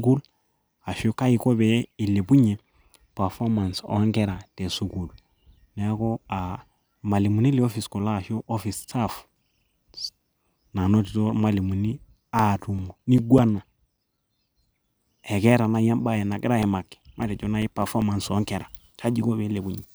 ashu kaji iko piilepunyie perfomance oonkera tesukul neeku uh, irmalimuni le office kulo ashu office staff nanotito irmalimuni aatumo niguana ekeeta naaji embaye nagira aimaki matejo naaji perfomance oonkera kaji iko piilepunyie.